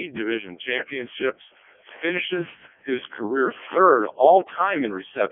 division championships, finishes his career third all time in receptions,